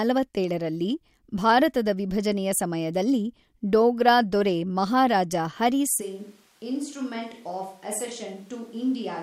ನಲವತ್ತೇಳರಲ್ಲಿ ಭಾರತದ ವಿಭಜನೆಯ ಸಮಯದಲ್ಲಿ, ಡೋಗ್ರಾ ದೊರೆ Maharaja Hari Singh instrument of accession to ಇಂಡಿಯಾಗೆ